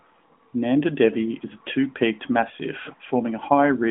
Nanda Devi is a two-peaked massif, forming a high ridge,